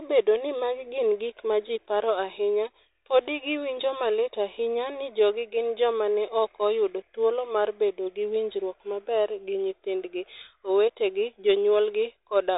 obedo ni magi gin gik ma ji paro ahinya, podi giwinjo malit ahinya ni jogi gin joma ne ok oyudo thuolo mar bedo gi winjruok maber gi nyithindgi, owetegi, jonyuolgi koda